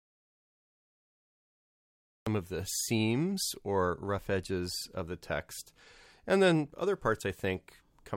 some of the seams or rough edges of the text and then other parts, I think, come